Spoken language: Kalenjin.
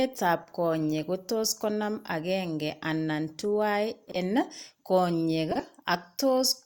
konyek kotos konam agenge anan tuwan en konyek ak tos